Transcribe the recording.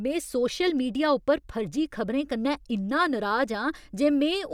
में social media उप्पर फर्जी खबरें कन्नै इन्ना नराज आं जे में